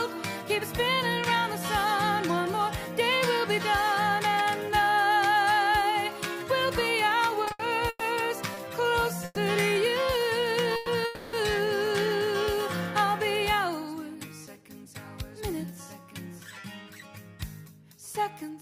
seconds.